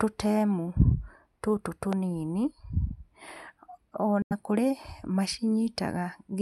tũtemu tũtũ tũnini ona kũrĩ macinyitaga